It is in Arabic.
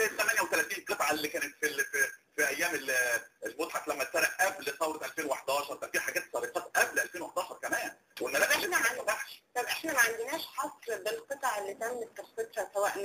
38 إيه قطعه اللي كانت في في ايام المتحف لما اتسرق قبل ثوره 2011 ده في حاجات سرقات قبل 2011 كمان والملابس ما عندناش طب احنا ما عندناش حصر بالقطع اللي تم تسقيطها سواء